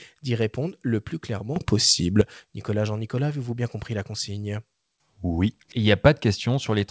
d'y répondre le plus clairement possible. Nicolas, Jean-Nicolas, avez-vous bien compris la consigne oui. Il n'y a pas de questions sur les